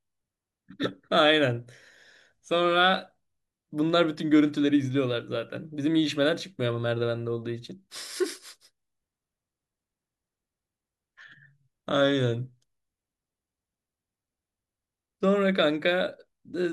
Aynen. Sonra bunlar bütün görüntüleri izliyorlar zaten. Bizim iyi işmeler çıkmıyor ama merdivende olduğu için. Aynen. Sonra kanka e,